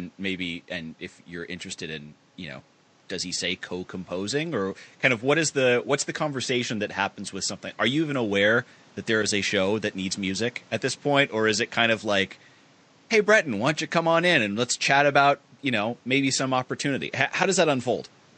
maybe, and if you're interested in, you know, does he say co-composing or kind of what is the what's the conversation that happens with something are you even aware that there is a show that needs music at this point or is it kind of like hey breton why don't you come on in and let's chat about you know maybe some opportunity H- how does that unfold